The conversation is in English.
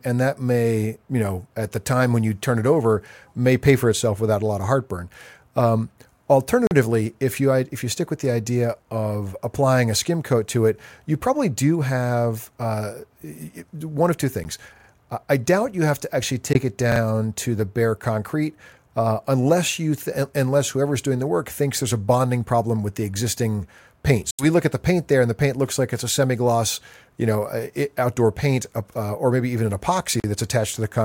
and that may you know at the time when you turn it over may pay for itself without a lot of heartburn. Um, Alternatively, if you if you stick with the idea of applying a skim coat to it, you probably do have uh, one of two things. I doubt you have to actually take it down to the bare concrete uh, unless you th- unless whoever's doing the work thinks there's a bonding problem with the existing paint. we look at the paint there, and the paint looks like it's a semi-gloss, you know, uh, outdoor paint, uh, uh, or maybe even an epoxy that's attached to the